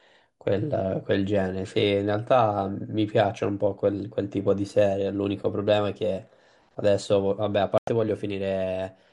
quel, quel genere. Sì, in realtà mi piacciono un po' quel, quel tipo di serie. L'unico problema è che adesso, vo- vabbè, a parte voglio finire